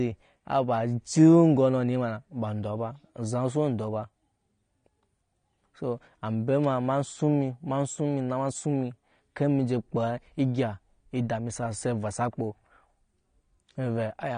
haba ema su we endɔ ba so ambe ma ema suŋ mi ma suŋ mi ker mi je kpaa egya eda emi sa je vɔsa akpi na emi vɛ aya